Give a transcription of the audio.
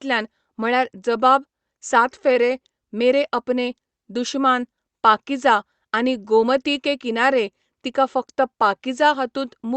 म्हळ्यार जबाब, सात फेरे, मेरे अपने, दुशमान, पाकीझा आनी गोमती के किनारे, तिका फकत पाकीझा हातूंत